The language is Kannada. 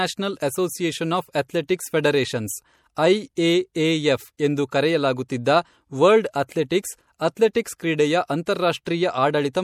association of athletics federations ,I A A F, ಎಂದು ಕರೆಯಲಾಗುತ್ತಿದ್ದ ವರ್ಲ್ಡ್ ಅಥ್ಲೆಟಿಕ್ಸ್, ಅಥ್ಲೆಟಿಕ್ಸ್ ಕ್ರೀಡೆಯ ಅಂತಾರಾಷ್ಟ್ರೀಯ ಆಡಳಿತ